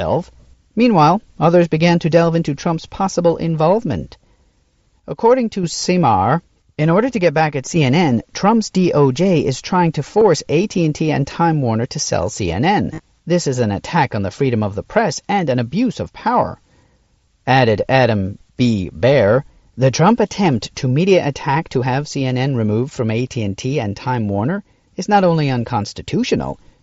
itself. Meanwhile, others began to delve into Trump's possible involvement. According to Simar, in order to get back at CNN, Trump's DOJ is trying to force AT&T and Time Warner to sell CNN. This is an attack on the freedom of the press and an abuse of power. Added Adam B. Baer, the Trump attempt to media attack to have CNN removed from AT&T and Time Warner is not only unconstitutional,